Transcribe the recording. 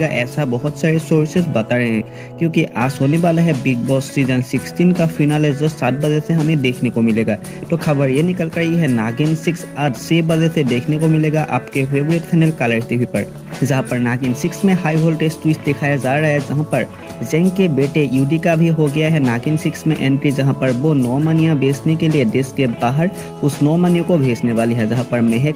ऐसा बहुत सारे सोर्सेस बता रहे हैं क्योंकि आज होने वाला है बिग बॉस सीजन सिक्सटीन का फिनाल जो सात बजे से हमें देखने को मिलेगा तो खबर ये निकल कर रही है नागिन सिक्स आज छः बजे से देखने को मिलेगा आपके फेवरेट चैनल कलर टी पर जहां पर नागिन सिक्स में हाई वोल्टेज ट्विस्ट दिखाया जा रहा है जहां पर जेंग के बेटे यूडी का भी हो गया है नागिन सिक्स में एंट्री जहां पर वो नौमनिया बेचने के लिए देश के बाहर उस नौमनियों को भेजने वाली है जहां पर मेहक